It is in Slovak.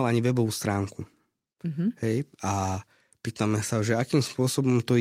ani webovú stránku. Mm-hmm. Hej, a pýtame sa, že akým spôsobom to